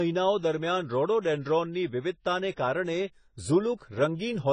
મહિનાઓ દરમિયાન રોડોડેન્ડ્રોનની વિવિધતાને કારણે ઝુલુક રંગીન